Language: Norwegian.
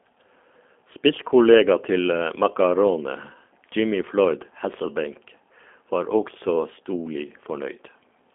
Spisskollega til Maccarone, Jimmy Floyd Hasselbaink var også storlig fornøyd.